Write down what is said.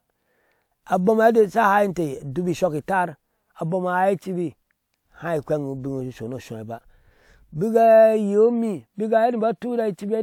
abom eti sha hai inte adubu ishɔk etar, abom a ai icibi haa ehwennibo ubinneye shu shoni osohoi ba. bik ga gyea umi bik ahee eti mbo atura icibi eti